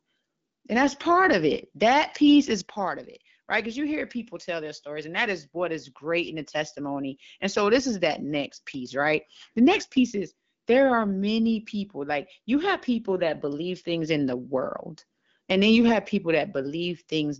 And that's part of it. That piece is part of it, right? Because you hear people tell their stories, and that is what is great in the testimony. And so this is that next piece, right? The next piece is there are many people, like you have people that believe things in the world. And then you have people that believe things